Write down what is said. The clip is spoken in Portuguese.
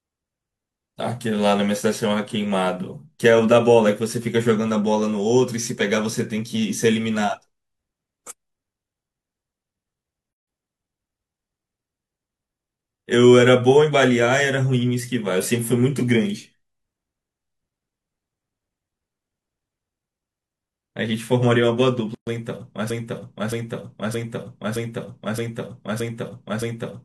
Aquele lá na minha cidade chama queimado, que é o da bola, que você fica jogando a bola no outro e se pegar você tem que ser eliminado. Eu era bom em balear e era ruim em esquivar. Eu sempre fui muito grande. A gente formaria uma boa dupla então, mas